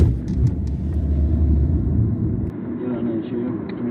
Né? Ci mi